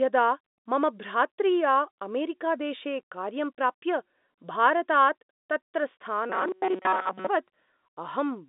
यदा मम भ्रात्रीया अमेरिकादेशे कार्यं प्राप्य भारतात् तत्र स्थानान्तरिता अभवत् अहं